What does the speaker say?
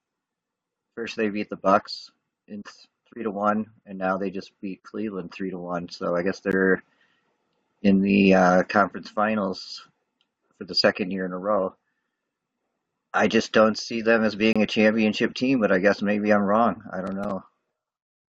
First they beat the Bucks in th- three to one, and now they just beat Cleveland three to one. So I guess they're in the uh, conference finals for the second year in a row. I just don't see them as being a championship team, but I guess maybe I'm wrong. I don't know.